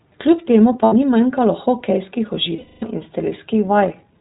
Kljub temu ni manjkalo hokejskih užitkov in strelskih vaj.